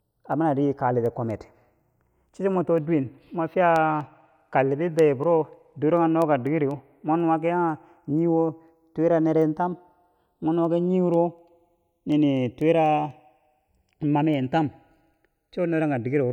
mani kaleti kwamed cho chwo mo too duwe a- Kaltibibeyo biro do noka dikero no nuwa ki a- a twira nereko tam mo nuwa ki a- a Twira mam tam cho norangka diger